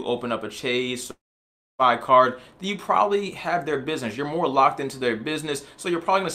open up a Chase Buy card, then you probably have their business you're more locked into their business, so you're probably going to